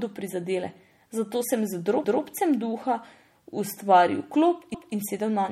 prizadele, zato sem z drobcem duha ustvaril klop in sedel